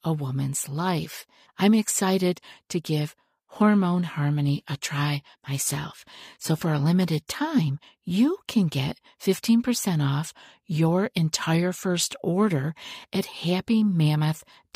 a woman's life. I'm excited to give Hormone Harmony a try myself. So for a limited time, you can get 15% off your entire first order at happymammoth.com